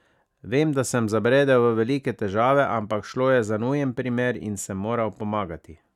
Vem, da sem zabredel v velike težave, ampak šlo je za nujen primer in sem moral pomagati.